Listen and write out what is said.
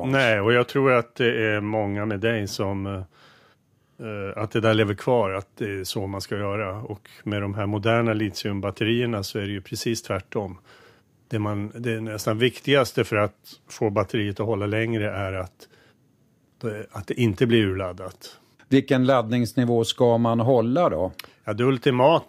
Hans? Nej, och jag tror att det är många med dig som eh, att det där lever kvar, att det är så man ska göra. Och med de här moderna litiumbatterierna så är det ju precis tvärtom det, man, det nästan viktigaste för att få batteriet att hålla längre är att, att det inte blir urladdat. Vilken laddningsnivå ska man hålla då? Ja, det ultimata